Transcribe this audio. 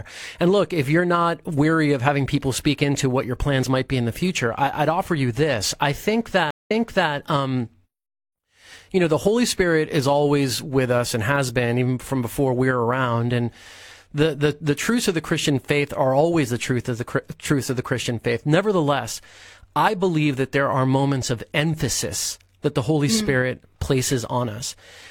And look, if you're not weary of having people speak into what your plans might be in the future, I, would offer you this. I think that. Um, you know, the Holy Spirit is always with us and has been even from before we're around. And the, the, the truths of the Christian faith are always the truth of the cr- truths of the Christian faith. Nevertheless, I believe that there are moments of emphasis that the Holy mm-hmm. Spirit places on us.